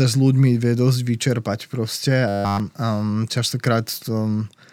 s ľuďmi vie dosť vyčerpať proste a um, častokrát to,